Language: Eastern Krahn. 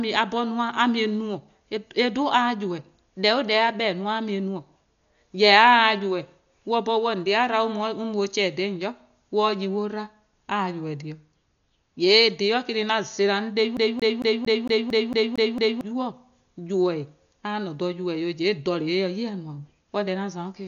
'ye-a no a mu-eh no, :mor eh 'dhu a :ybeh-dih deh 'o deh a 'beh-dih-a no-a a mu-eh no, jorwor: :mor a se :ybeh-dih :mor an 'bhorn on 'ye :on 'dei' 'dba an mu or :chen 'do :on ybei on 'ye 'de yi on 'hye-or 'dba, a se :ybeh :dhih 'o, :yee' eh :korn dhih 'an zela 'an 'de-di-a 'nynuu: :gwluhuh', :ybeh-dih-eh: :yee' jeh-a se 'yi-dih :nmor 'o, deh 'an za-a' eh-: